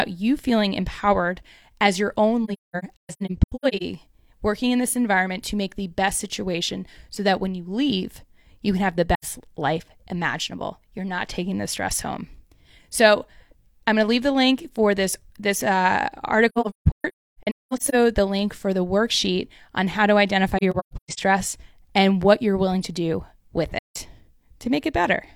about you feeling empowered as your own leader, as an employee, working in this environment to make the best situation so that when you leave, you can have the best life imaginable. You're not taking the stress home. So, I'm going to leave the link for this this uh, article report and also the link for the worksheet on how to identify your workplace stress and what you're willing to do with it to make it better.